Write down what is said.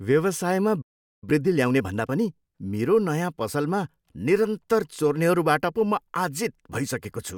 व्यवसायमा वृद्धि ल्याउनेभन्दा पनि मेरो नयाँ पसलमा निरन्तर चोर्नेहरूबाट पो म आजित भइसकेको छु।